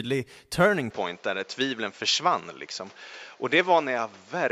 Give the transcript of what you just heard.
tydlig turning point där tvivlen försvann. Liksom. Och det var när jag